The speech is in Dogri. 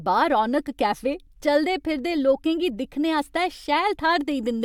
बा रौनक कैफे चलदे फिरदे लोकें गी दिक्खने आस्तै शैल थाह्र देई दिंदे